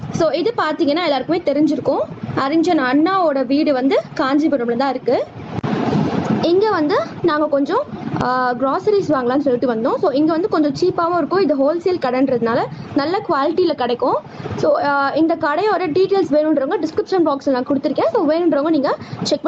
so இது பார்த்தீங்கன்னா எல்லாருக்குமே தெரிஞ்சிருக்கும் அறிஞன் அண்ணாவோட வீடு வந்து காஞ்சிபுரமில் தான் இருக்குது இங்கே வந்து நாங்கள் கொஞ்சம் க்ராசரிஸ் வாங்கலாம்னு சொல்லிட்டு வந்தோம் ஸோ இங்கே வந்து கொஞ்சம் சீப்பாகவும் இருக்கும் இது ஹோல்சேல் கடைன்றதுனால நல்ல குவாலிட்டியில் கிடைக்கும் ஸோ இந்த கடையோட டீட்டெயில்ஸ் வேணுன்றவங்க டிஸ்கிரிப்ஷன் பாக்ஸில் நான் கொடுத்துருக்கேன் ஸோ வேணுன்றவங்க நீங்கள் செக்